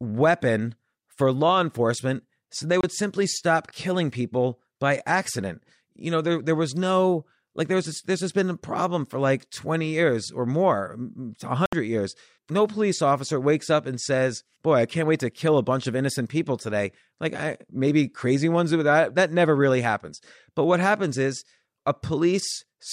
weapon for law enforcement, so they would simply stop killing people by accident. You know, there there was no like there's this, has been a problem for like 20 years or more, 100 years. No police officer wakes up and says, "Boy, I can't wait to kill a bunch of innocent people today." Like I, maybe crazy ones do that. That never really happens. But what happens is a police